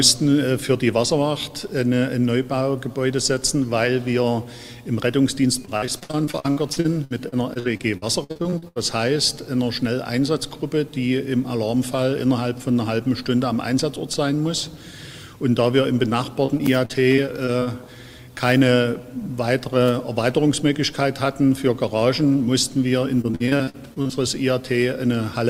mussten äh, für die Wasserwacht ein Neubaugebäude setzen, weil wir im Rettungsdienstbereichsplan verankert sind mit einer SEG Wasserrettung. Das heißt, einer Schnelleinsatzgruppe, die im Alarmfall innerhalb von einer halben Stunde am Einsatzort sein muss. Und da wir im benachbarten IAT äh, keine weitere Erweiterungsmöglichkeit hatten für Garagen, mussten wir in der Nähe unseres IAT eine Halle